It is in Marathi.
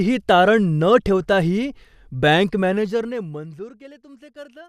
तारण न ठेवताही बँक मॅनेजरने मंजूर केले तुमचे कर्ज?